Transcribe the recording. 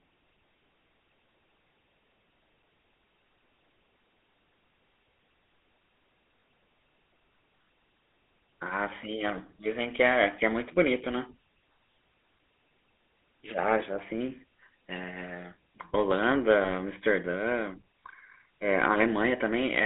Ah, sim, é- dizem que é, que é muito bonito, né? Já, já, sim. É, Holanda, Amsterdã, é, a Alemanha também